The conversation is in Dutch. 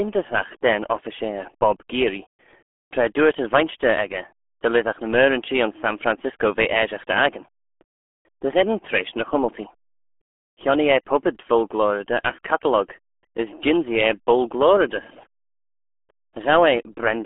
yndysach den officier Bob Geary. Tra duet y feinster ege, dy leddach na myr yn si yn San Francisco fe eisiach da agen. Dy redden treis na chwmlti. Hiony e er puppet as catalog, is ginsie er bulgloridus. Rawe er Brendan